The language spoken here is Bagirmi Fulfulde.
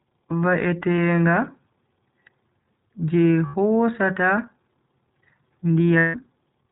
Va'etenga je hosata ndiyam